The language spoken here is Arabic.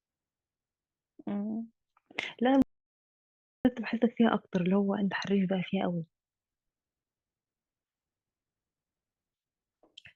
م. لا مستجدات بحسك فيها اكتر اللي هو انت حريف بقى فيها قوي